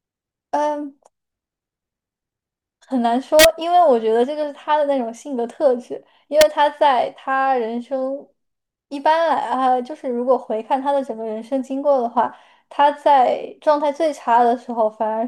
嗯，很难说，因为我觉得这就是他的那种性格特质，因为他在他人生一般来啊，就是如果回看他的整个人生经过的话，他在状态最差的时候，反而